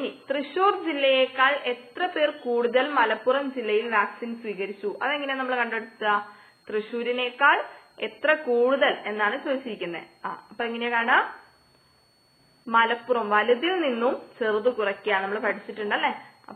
ഇനി തൃശൂർ ജില്ലയേക്കാൾ എത്ര പേർ കൂടുതൽ മലപ്പുറം ജില്ലയിൽ വാക്സിൻ സ്വീകരിച്ചു അതെങ്ങനെയാ നമ്മൾ കണ്ടെടുത്ത തൃശൂരിനേക്കാൾ എത്ര കൂടുതൽ എന്നാണ് ചോദിച്ചിരിക്കുന്നത് ആ അപ്പൊ എങ്ങനെയാ കാണാം മലപ്പുറം വലുതിൽ നിന്നും ചെറുത് കുറയ്ക്കുക നമ്മൾ പഠിച്ചിട്ടുണ്ടല്ലേ